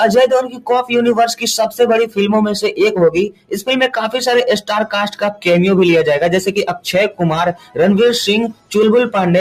अजय देवल की कॉफ यूनिवर्स की सबसे बड़ी फिल्मों में से एक होगी इस फिल्म में काफी सारे स्टार कास्ट का कैमियो भी लिया जाएगा जैसे की अक्षय कुमार रणवीर सिंह चुलबुल पांडे